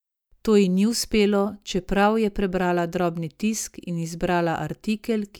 To ji ni uspelo, čeprav je prebrala drobni tisk in izbrala artikel,